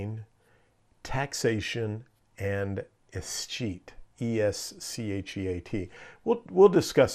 taxation and escheat. E S C H E A T. We'll, we'll discuss